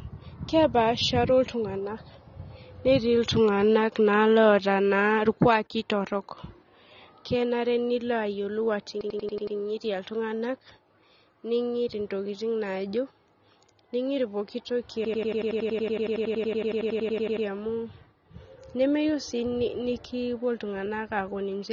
kepasharo iltung'anak netii iltung'anak naa loota naa irkuaki torrok kenare nilo ayiolou ating'iria iltung'anak ning'iri intokiting naajo ning'iri pokitoki amu nemeyieu sii niki nikipuo iltung'anak aaku ninche